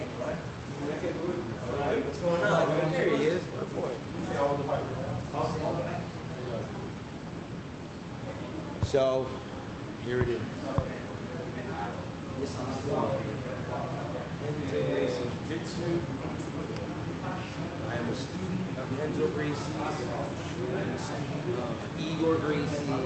What's going on? There he is. So here it is. I am a student of Renzo Gracie, I'm a student of Igor Gracie,